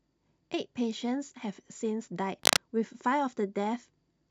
eight patients have since died with five of the deaths